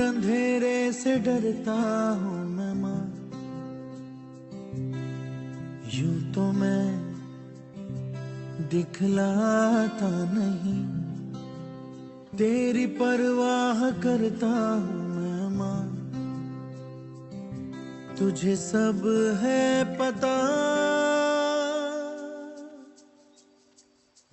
अंधेरे से डरता हूं मैं मां यू तो मैं दिखलाता नहीं तेरी परवाह करता हूं मैं मां तुझे सब है पता